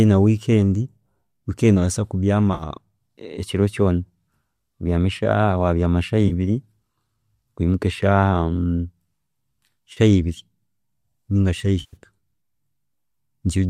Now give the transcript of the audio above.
eri nka weekend, weekend nobaasa kubyaama ekiro kyoona, obyaame shaa shaaha ibiri oyimuke shaaha shaaha ibiri ninga shaaha ishatu nikirugiirira